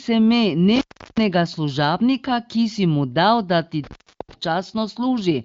se me, nevrednega služabnika, ki si mu dal, da ti občasno služi.